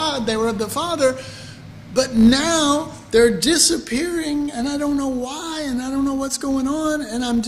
they were of the Father, but now they're disappearing and I don't know why and I don't know what's going on and I'm